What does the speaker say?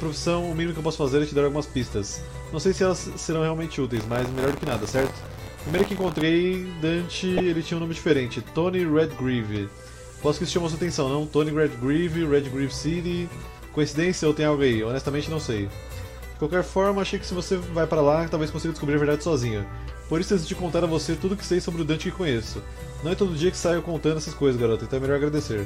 profissão, o mínimo que eu posso fazer é te dar algumas pistas. Não sei se elas serão realmente úteis, mas melhor do que nada, certo? Primeiro que encontrei Dante, ele tinha um nome diferente, Tony Redgrave. Posso que isso chamou sua atenção, não? Né? Tony Redgrave, Redgrave City. Coincidência ou tem algo aí? Honestamente não sei. De qualquer forma, achei que se você vai para lá, talvez consiga descobrir a verdade sozinha. Por isso decidi contar a você tudo o que sei sobre o Dante que conheço. Não é todo dia que saio contando essas coisas, garota, então é melhor agradecer.